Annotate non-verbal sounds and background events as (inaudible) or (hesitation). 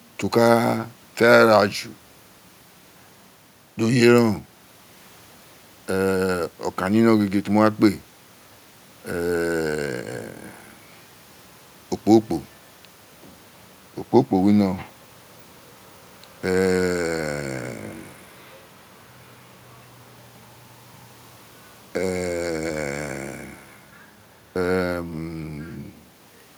Tio ka fe ara ja ju (hesitation) di o ye reen oo (hesitation) okan ni no gege mo wa kpe (hesitation) (hesitation) okpogoro kpo